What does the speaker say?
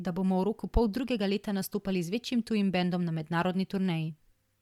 da bomo v roku poldrugega leta nastopali z večjim tujim bendom na mednarodni turneji.